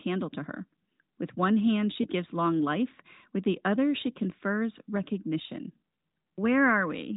candle to her. With one hand, she gives long life, with the other, she confers recognition. Where are we?